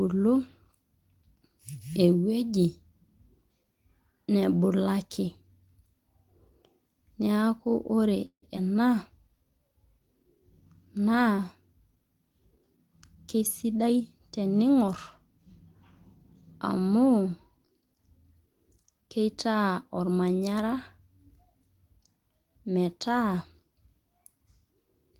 ewueji nebulaki .Niaku ore ena naa kisidai teningor amu kitaa ormanyara metaa